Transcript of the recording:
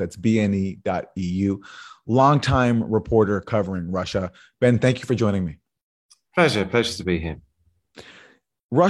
That's bne.eu. Longtime reporter covering Russia. Ben, thank you for joining me. Pleasure. Pleasure to be here. Russia